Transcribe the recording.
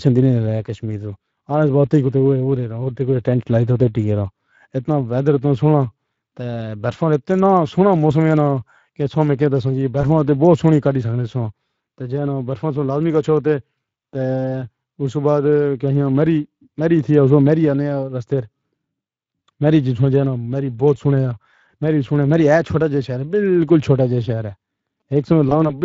چھین لیا کشمیر تو بہت ہی گھتریّا۔ ٹینٹ لگا دتا۔ اتنا ویڈر سونڈھا تے برف نہ سونا۔ موسم نہ دے سامنے دی تصویر۔ برف تے بہت سنی کھڑی سانوں ساں تے جناب، برف توں لادلی کجھوا تھے۔ اُس بعد دی میری میرج سی، میرج دے راستے۔ میرج دی میرج بہت سندر اے۔ میرج میری چھوٹا سا بلکل چھوٹا سا شہر اے۔ اکٹھے